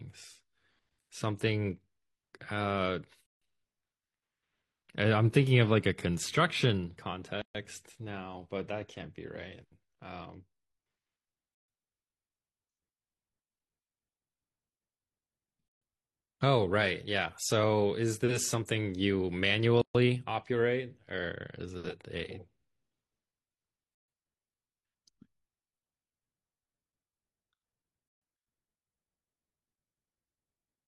buildings. Something, uh, I- am thinking of like a construction context now, but that can't be right. Um, oh, right. Yeah. So is this something you manually operate or is it a,